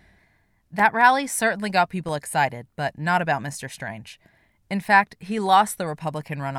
That rally certainly got people excited, but not about Mr. Strange. In fact, he lost the Republican runoff